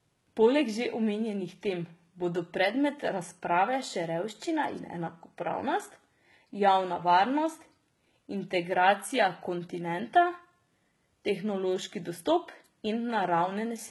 Poleg že omenjenih tem bodo predmet razprave še revščina in enakopravnost, javna varnost, integracija kontinenta, tehnološki dostop in naravne